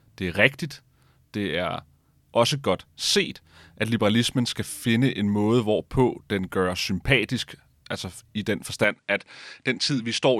det er rigtigt, det er også godt set, at liberalismen skal finde en måde, hvorpå den gør sympatisk, altså i den forstand, at den tid, vi står